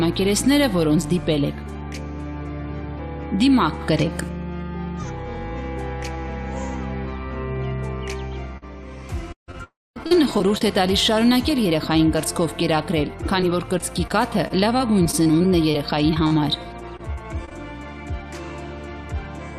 մակերեսները, որոնց դիպել եք։ Դիմակ գրեք։ ԱՀԿ-ն խորհուրդ է տալիս շարունակել երեխային կրծքով կերակրել, քանի որ կրծքի կաթը լավագույն սնունդն է երեխայի համար։